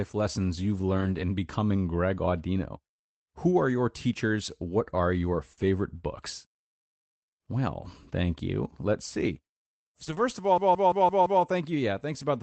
life lessons you've learned in becoming Greg Audino. Who are your teachers? What are your favorite books? Well, thank you. Let's see. So first of all, thank you. Yeah, thanks about the